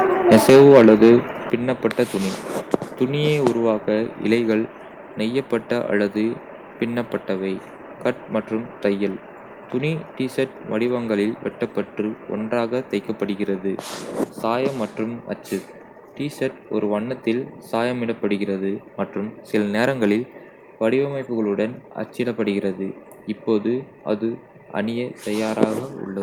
நெசவு அல்லது பின்னப்பட்ட துணி துணியை உருவாக்க இழைகள் நெய்யப்பட்ட அல்லது பின்னப்பட்டவை. கட் மற்றும் தையல். துணி டி-ஷர்ட் வடிவங்களில் வெட்டப்பட்டு ஒன்றாக தைக்கப்படுகிறது. சாயம் மற்றும் அச்சு. டி-ஷர்ட் ஒரு வண்ணத்தில் சாயமிடப்படுகிறது மற்றும் சில நேரங்களில் வடிவமைப்புகளுடன் அச்சிடப்படுகிறது. இப்போது அது அணிய தயாராக உள்ளது!